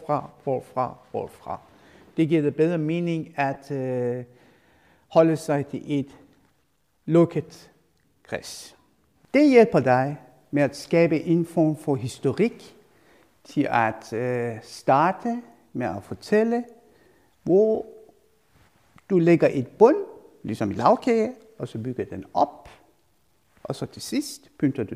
forfra, forfra. Det giver det bedre mening at øh, holde sig til et lukket kreds. Det hjælper dig med at skabe en form for historik til at øh, starte med at fortælle, hvor du lægger et bund, ligesom i lavkage, og så bygger den op, og så til sidst pynter du